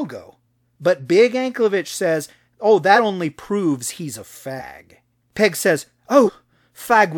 logo. But Big Anklevich says, Oh, that only proves he's a fag. Pegg says, Oh, fag